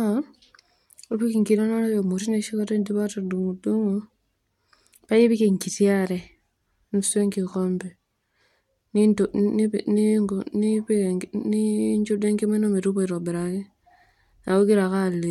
naa ipik nkirik emoti indipa atudungdungo paipik enkiti aare, nusu enkikombe nipik ninko nincho duo metooku aitobiraki neaku ingira ake aleenoo,